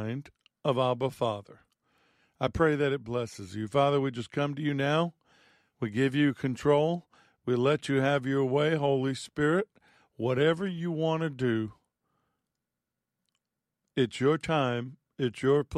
of Abba Father. I pray that it blesses you. Father, we just come to you now we give you control. We let you have your way, Holy Spirit. Whatever you want to do, it's your time, it's your